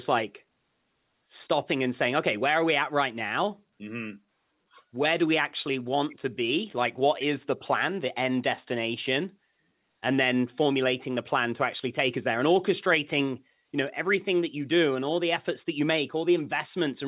like stopping and saying, okay, where are we at right now? Mm-hmm. Where do we actually want to be? Like, what is the plan, the end destination? And then formulating the plan to actually take us there and orchestrating, you know, everything that you do and all the efforts that you make, all the investments and